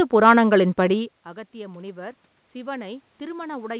புராணங்களின் படி, அகத்திய முனிவர் சிவனை திருமண உடையில்